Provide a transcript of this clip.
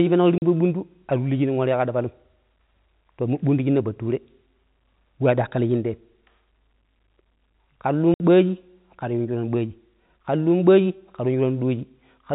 shi penuƙo rimbo ɓundu a tuli shi nok warya ƙa ɗapalum ta ma ummo ɓudu shinna shinna bature we a ɗaƙƙilshin teeim ƙen lu ɓajii, ƙen luun ƙe ta ƙen luum ɓajii ƙe ta wani ɓajii, ƙen luun ɓajii ƙen luun ɗojii,